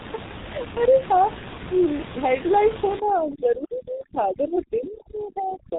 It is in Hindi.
अरे हाँ हेडलाइट होना जरूरी नहीं था अगर वो दिन में है तो